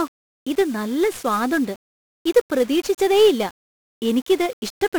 ! ഇത് നല്ല സ്വാദുണ്ട് , ഇത് പ്രതീക്ഷിച്ചതേയില്ല. എനിക്ക് ഇത് ഇഷ്ടപ്പെട്ടു.